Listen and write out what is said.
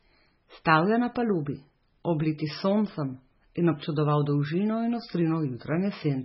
Stal je na palubi, obliti s soncem, in občudoval dolžino in ostrino jutranje sence.